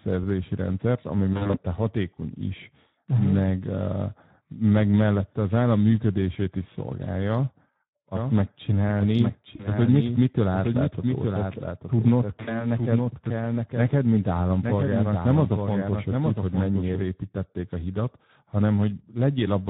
közbeszerzési rendszer, ami mellette hatékony is, meg, meg mellette az állam működését is szolgálja, azt megcsinálni, tehát, hogy mit, mitől átlátható? Tehát tudnod neked, tehát neked, mint állampolgárnak nem az a fontos, hogy tud, hogy mennyire építették a hidat, hanem, hogy legyél abba